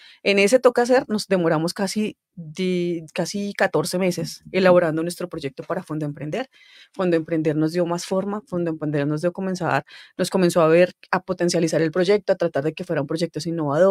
En ese toca hacer nos demoramos casi, casi 14 meses elaborando nuestro proyecto para Fondo Emprender. Fondo Emprender nos dio más forma, Fondo Emprender nos dio comenzar, nos comenzó a ver, a potencializar el proyecto, a tratar de que fueran proyectos innovadores,